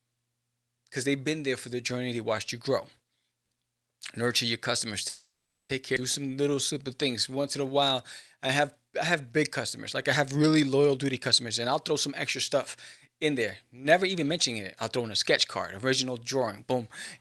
Cuz they've been there for the journey, they watched you grow nurture your customers take care do some little simple things once in a while i have i have big customers like i have really loyal duty customers and i'll throw some extra stuff in there never even mentioning it i'll throw in a sketch card original drawing boom